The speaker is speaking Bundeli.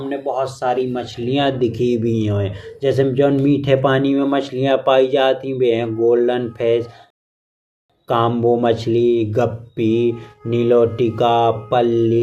बहुत सारी मछलियाँ देखी भी हैं। जैसे जोन मीठे पानी में मछलियाँ पाइ जात ही वे हैं। गोल्डन फिश, काम्बो मछली, गप्पी, नीलोटिका, अप्पलि